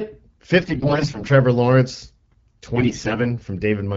get 50 points from Trevor Lawrence, 27 from David